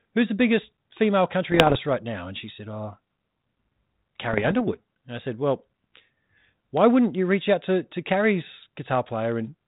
who's the biggest female country artist right now? And she said, oh, Carrie Underwood. And I said, well, why wouldn't you reach out to, to Carrie's guitar player and